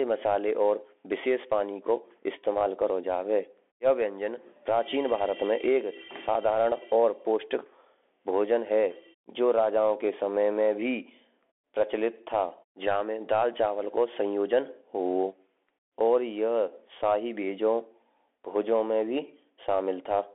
मसाले और विशेष पानी को इस्तेमाल करो जावे। यो व्यंजन प्राचीन भारत में एक साधारण और पोष्टिक भोजन है। जो राजाओं के समय में भी प्रचलित था। जा में दाल चावल को संयोजन हो। और यह सही भोजनों-भोजों में भी शामिल था।